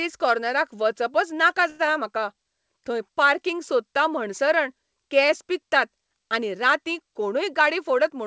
कॉर्नराक वचपच नाका जालां म्हाका. थंय पार्किंग सोदता म्हणसरण केस पिकतात आनी रातीं कोणूय गाडी फोडत